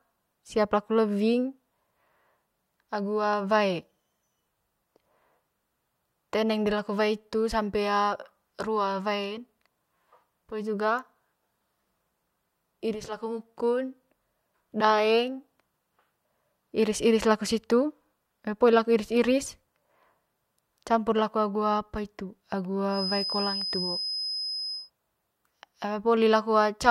siap laku lewing agu wae teneng di laku waem di eme rua wae poli hitu ga iris laku mukun, daeng iris irs laku situ pas poli laku iris iris campur laku agu apa hitu agu a wae kolang hitu bo eme poli laku